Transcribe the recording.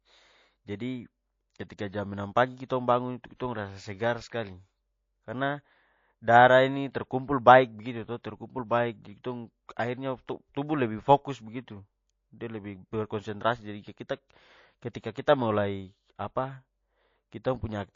Jadi, ketika jam enam pagi ketong bangun, ketong rasa segar skali karna darah ini terkumpul baik begitu terkumpul baik- akhirnya tubuh lebih fokus begitu. De lebih berkonsentrasi ketika kita mulai apa kitong punya